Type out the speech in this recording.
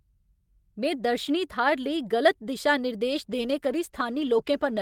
में दर्शनी थाह्‌र लेई गलत दिशा निर्देश देने करी स्थानी लोकें पर